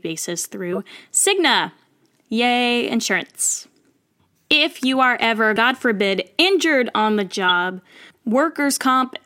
basis through Cigna. Yay, insurance! If you are ever, God forbid, injured on the job, workers' comp